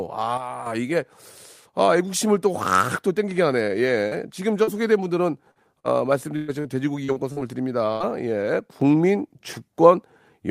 아, 이게, 아, 애국심을 또 확 또 땡기게 하네. 예. 지금 저 소개된 분들은 어, 말씀드린 것처럼 돼지고기 이용권 선물 드립니다. 예, 국민, 주권,